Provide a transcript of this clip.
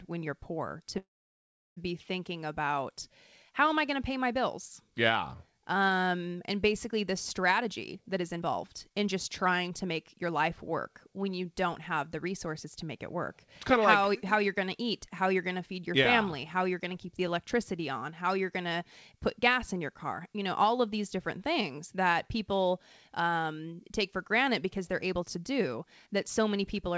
when you're poor to be thinking about how am I going to pay my bills? Yeah um, and basically the strategy that is involved in just trying to make your life work when you don't have the resources to make it work. kind of how, like how you're going to eat, how you're going to feed your yeah. family, how you're going to keep the electricity on, how you're going to put gas in your car. You know, all of these different things that people um, take for granted because they're able to do that so many people are